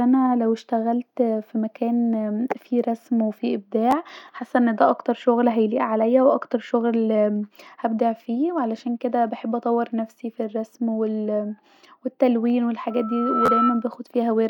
انا لو اشتغلت في مكان فيه رسم وفيه ابداع حاسه ان ده اكتر شغل هيليق عليا وان ده اكتر شغل هبدع فيه عشان كدا بحب أطور نفسي في الرسم و والتلوين والحاجات ديه ودايما باخد فيها